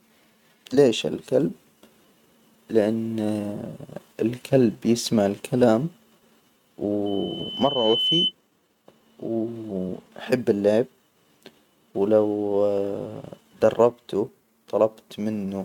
ليش الكلب؟ لأن الكلب يسمع الكلام ومرة وفي، ويحب اللعب ولو دربته. طلبت منه